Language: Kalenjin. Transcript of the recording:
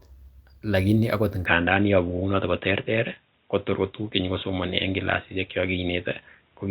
Lakini agot ngandan yobu kounoto ko terter ii kotor ko tuguk che nyokosomoni en kilasishekkwak che kinete ko